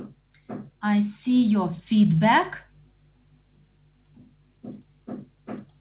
I see your feedback.